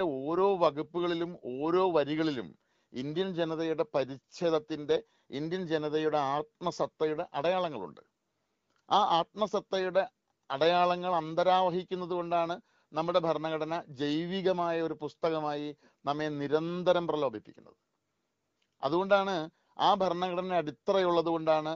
ഓരോ വകുപ്പുകളിലും ഓരോ വരികളിലും ഇന്ത്യൻ ജനതയുടെ പരിച്ഛേദത്തിൻ്റെ ഇന്ത്യൻ ജനതയുടെ ആത്മസത്തയുടെ അടയാളങ്ങളുണ്ട് ആ ആത്മസത്തയുടെ അടയാളങ്ങൾ അന്തരാവഹിക്കുന്നത് കൊണ്ടാണ് നമ്മുടെ ഭരണഘടന ജൈവികമായ ഒരു പുസ്തകമായി നമ്മെ നിരന്തരം പ്രലോഭിപ്പിക്കുന്നത് അതുകൊണ്ടാണ് ആ ഭരണഘടന കൊണ്ടാണ്